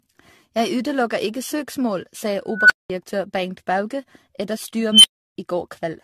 Jeg utelukker ikke søksmål, sa operadirektør Bernt Bauge etter styremøtet i går kveld.